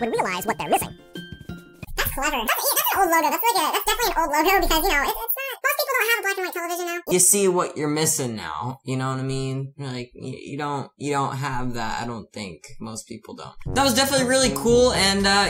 would realize what they're missing. That's clever. That's that's an old logo. That's like a that's definitely an old logo because you know it's it's not most people don't have a black and white television now. You see what you're missing now. You know what I mean? Like you, you don't you don't have that. I don't think most people don't. That was definitely really cool, and uh,